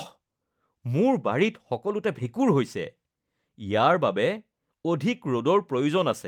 মোৰ বাৰীত সকলোতে ভেঁকুৰ হৈছে। ইয়াৰ বাবে অধিক ৰ’দৰ প্ৰয়োজন আছে।